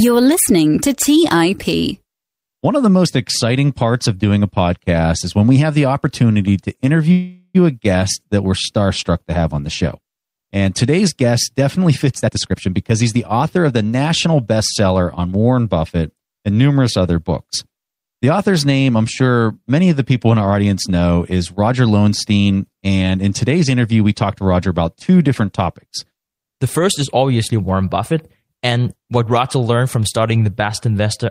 You're listening to TIP. One of the most exciting parts of doing a podcast is when we have the opportunity to interview a guest that we're starstruck to have on the show. And today's guest definitely fits that description because he's the author of the national bestseller on Warren Buffett and numerous other books. The author's name, I'm sure many of the people in our audience know, is Roger Lowenstein. And in today's interview, we talked to Roger about two different topics. The first is obviously Warren Buffett and what Roger learned from studying the best investor